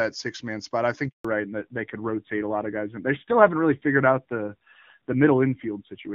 that six man spot. I think right that they could rotate a lot of guys, and they still haven't really figured out the the middle infield